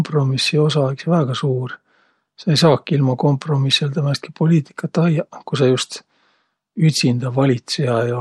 kompromissi osa iks väega suur. Sa ei saaki ilma kompromisseldä määnestki poliitikat ajjaq, ku sa just ütsindävalitsõja ei